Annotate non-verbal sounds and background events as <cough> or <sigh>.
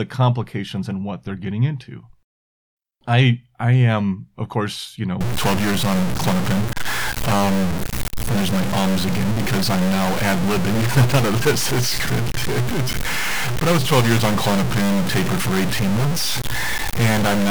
complications and what they're getting into. I I am, of course, you know, 12 years on Klonopin. Um, and there's my ums again because I'm now ad libbing <laughs> and none of this is scripted. <laughs> but I was 12 years on Klonopin, tapered for 18 months. And I'm